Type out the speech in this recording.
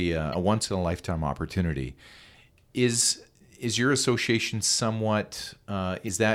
a, a once in a lifetime opportunity. Is is your association somewhat uh, is that